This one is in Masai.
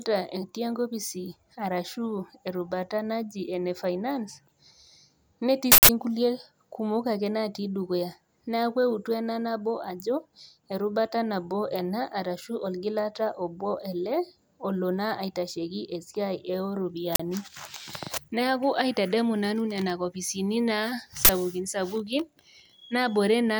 etii enkopisi arashu erubata naji ene finance netii sii inkulie kumok ake natii dukuya neaku eutu ena nabo ajo erubata nabo ena arashu orgilata obo ele olo naa aitasheki esiai eoropiani naaku aitedemu nanu nena kopisini naa sapukin sapukin nabore naa